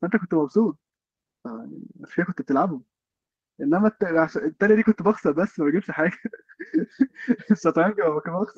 فانت كنت مبسوط عشان كنت بتلعبهم انما الت- عشان- التانيه دي كنت بخسر بس ما بجيبش حاجه الشطرنج هو كان بخسر